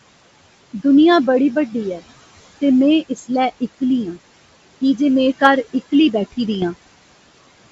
दुनिया बड़ी बड्डी ऐ ते में इसलै इक्कली आं की जे में घर इक्कली बैठी दी आं।